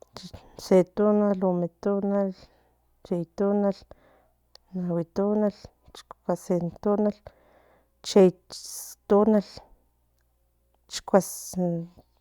Se tonal ome tonal yei tonal nagui tonal chicuase tonal yei tonal chicuse